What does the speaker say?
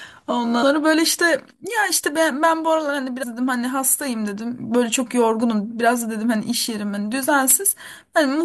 Ondan sonra böyle işte ya işte ben, ben bu aralar hani biraz dedim hani hastayım dedim. Böyle çok yorgunum. Biraz da dedim hani iş yerim hani düzensiz. Hani